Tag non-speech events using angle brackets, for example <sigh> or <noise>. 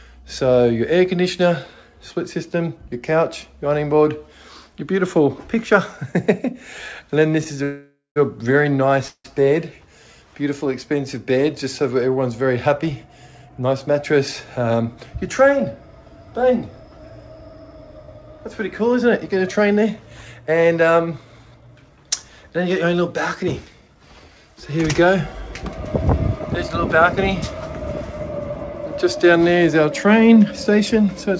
so your air conditioner, split system, your couch, your ironing board, your beautiful picture. <laughs> and then this is a very nice bed, beautiful expensive bed, just so everyone's very happy. Nice mattress, um, your train, bang. That's pretty cool, isn't it? You get a train there. And um, then you get your own little balcony. So here we go. There's a the little balcony. Just down there is our train station, so it's